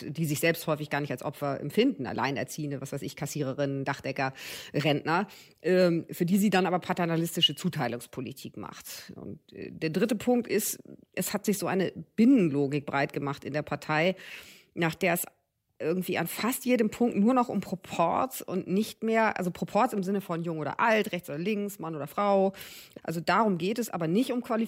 die sich selbst häufig gar nicht als Opfer empfinden. Alleinerziehende, was weiß ich, Kassiererinnen, Dachdecker, Rentner, ähm, für die sie dann aber paternalistische Zuteilungspolitik macht. Und äh, der dritte Punkt ist, es hat sich so eine Binnenlogik breit gemacht in der Partei, nach der es irgendwie an fast jedem Punkt nur noch um Proports und nicht mehr, also Proports im Sinne von jung oder alt, rechts oder links, Mann oder Frau. Also darum geht es, aber nicht um